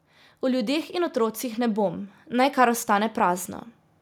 O ljudeh in otrocih ne bom, naj kar ostane prazno.